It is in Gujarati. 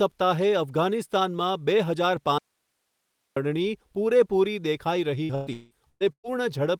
સપ્તાહે, અફઘાનિસ્તાનમાં બે હજાર લણણી પૂરેપૂરી દેખાઈ રહી હતી અને પૂર્ણ ઝડપે